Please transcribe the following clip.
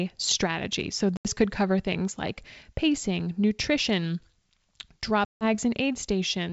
strategy. So this could cover things like pacing, nutrition drop bags and aid stations,